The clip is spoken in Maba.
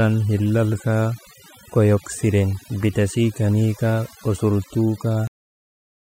hillal kaa koyok siren bitasii kanii kaa, osurtuu kaa,